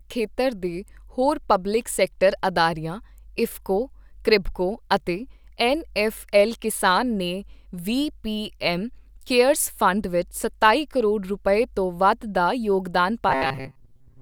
ਖੇਤਰ ਦੇ ਹੋਰ ਪਬਲਿਕ ਸੈਕਟਰ ਅਦਾਰਿਆਂ, ਇਫ਼ਕੋ, ਕ੍ਰਿਭਕੋ ਅਤੇ ਐੱਨ ਐੱਫ਼ ਐੱਲ ਕਿਸਾਨ ਨੇ ਵੀ ਪੀ ਐੱਮ ਕੇਅਰਸ ਫ਼ੰਡ ਵਿਚ ਸਤਾਈ ਕਰੋੜ ਰੁਪਏ, ਤੋਂ ਵੱਧ ਦਾ ਯੋਗਦਾਨ ਪਾਇਆ ਹੈ।